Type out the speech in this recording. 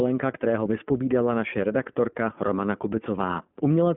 Zelenka, kterého vyspovídala naše redaktorka Romana Kubicová. Uměleckého